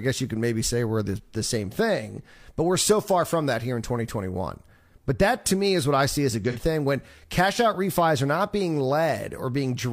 guess you could maybe say were the, the same thing. But we're so far from that here in 2021. But that to me is what I see as a good thing when cash out refis are not being led or being